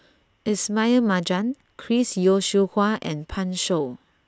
Ismail Marjan Chris Yeo Siew Hua and Pan Shou